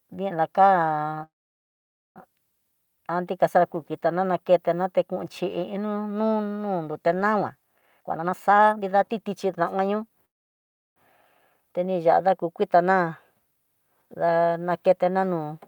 dina ka antikaxa kukitana, naketaté konchinu nú nu ti nangua, kuana naxa nida ti tichí namañu tenexa dakukuita ná, da naketena nú